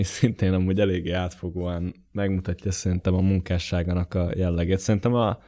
szintén amúgy eléggé átfogóan megmutatja szerintem a munkásságának a jellegét. Szerintem a,